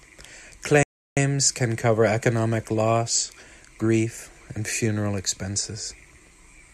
Claims can cover economic loss, grief, and funeral expenses.